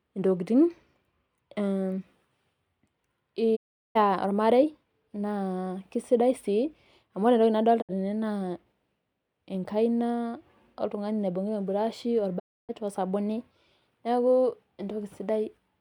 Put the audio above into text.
ee ormarei naa kisidai sii amu ore entoki nadolita tene naa enkaina naibungita eburashi, orbaket , neeku entoki sidai